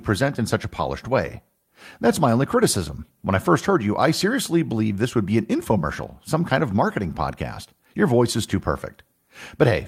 present in such a polished way. That's my only criticism. When I first heard you, I seriously believed this would be an infomercial, some kind of marketing podcast. Your voice is too perfect. But hey,